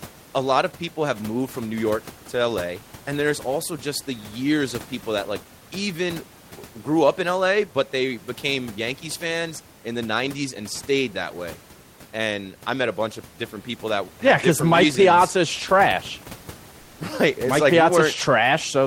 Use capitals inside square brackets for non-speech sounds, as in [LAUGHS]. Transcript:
A lot of people have moved from New York to LA, and there's also just the years of people that like even grew up in LA, but they became Yankees fans in the '90s and stayed that way. And I met a bunch of different people that yeah, because Mike reasons. Piazza's trash. [LAUGHS] Right. It's Mike like Piazza's we trash, so